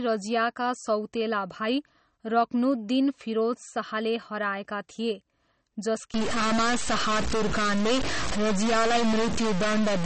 रजियाका सौतेला भाइ रुक्नुद्दिन फिरोज शाहले हराएका थिए, जसकी आमा शाह तुर्कानले रजियालाई मृत्युदण्ड